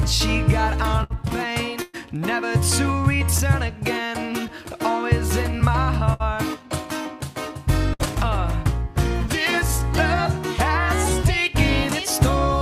and she got on a plane Never to return again Always in my heart